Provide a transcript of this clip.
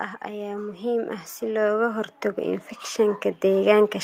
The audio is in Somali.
ah ayaa muhiim ah si looga hortago infekshanka deegaanka